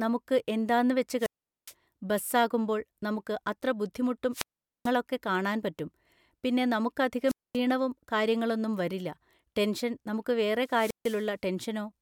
നമുക്ക് എന്താന്ന് വെച്ച് ബസ്സാകുമ്പോൾ നമുക്ക് അത്ര ബുദ്ധിമുട്ടും സ്ഥലങ്ങളൊക്കെ കാണാൻ പറ്റും പിന്നെ നമുക്കധികം ക്ഷീണവും കാര്യങ്ങളൊന്നും വരില്ല ടെൻഷൻ നമുക്ക് വേറെ ടെൻഷനോ